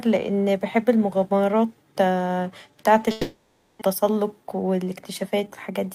لان بحب المغامرات بتاعت التسلق و الاكتشافات و الحاجات دي